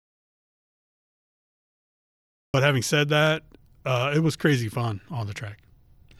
but having said that, uh, it was crazy fun on the track.